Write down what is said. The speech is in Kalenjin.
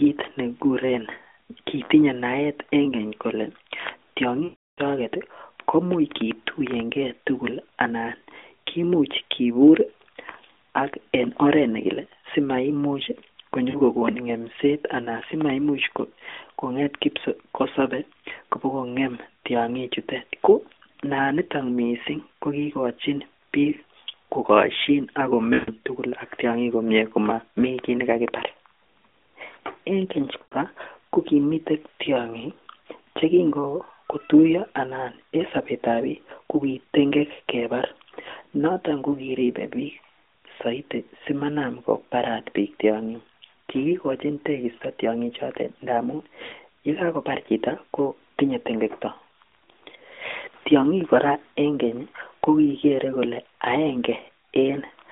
kit nekikuren kitinye naet en keny kole tiong'ik choket koimuch kituiyen gee tugul ih anan kimuch kibur ih ak en oret nekile si maimuch konyokokon ng'emset anan simaimuch kong'et kipkosobe kobokong'em tiong'ik chutet ko naan niton missing ko kikochin biik kokosyin akomemy tugul ak tiong'ik komie komomii kiy nekakibar. En keny kora kokimiten tiong'ik chekin kotuiyo anan en sobetab biik ko ki tengek kebar noton kokiribe biik soito simanam kobarat biik tiong'ik. Kikikochin tegisto tiong'ik chotet ngamun yekakobar chito ko tinye tengekto. Tiong'ik kora en keny ih ko kikere kole aenge en